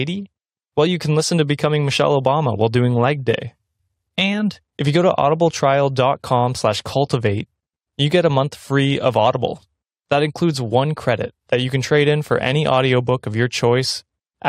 Lady? Well, you can listen to Becoming Michelle Obama while doing leg day. And if you go to audibletrial.com slash cultivate, you get a month free of Audible. That includes one credit that you can trade in for any audiobook of your choice,